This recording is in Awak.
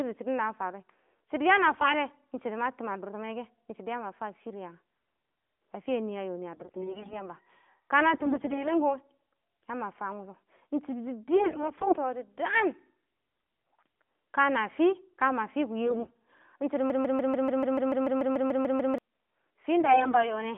dʊ dɪ shɪdɔn da ma fa wɛ, shɪdɔ ya na fadɛ ɪng shɪdɔ na tɪm a dʊrtɪmɛ kɛ, ya ma fa a fɪrɪ a fɪya nɪ a yɔnɪ a dʊrtɪmɛ kɛ, yamba kana tɪmbɔ shɪdɔ yɪlɪn kɔ ya ma fa wʊshɔ? ɪng shɪdɔ dɪɪn mɪ fʊktɔ dɪ daan a ka na fɪ, ka na fɪ kʊ Yebu, mɪ Fɪ ɪng da Yamba a yɔ nɛ,